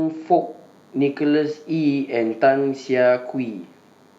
Fook Nicholas Ee and Tan Siah Kwee